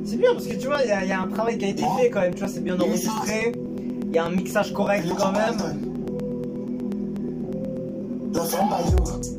C'est bien parce que tu vois, il y, a un travail qui a été fait quand même, tu vois, c'est bien enregistré. Il y a un mixage correct quand même.